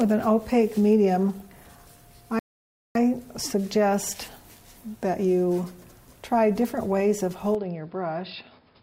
with an opaque medium, I suggest that you try different ways of holding your brush.